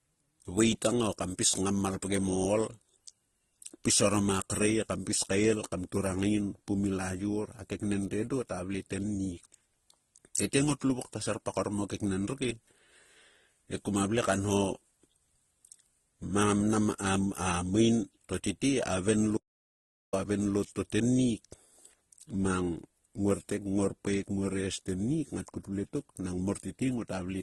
Vaei tang o kam pis kngam malpgem o ool. pis orom akre kam pis kael kam turang ngain pum ila yor. a keknen to edo ta vle tennik. Tete ngot lovu kta serpak orom keknen ruke. he koma vle kanho mnam a main to tete. a venloot va a venloot to tennik. Mang nguortok. nguorpaek. nguorees tennik ngat kut vle tok. nang mor tete ngota vle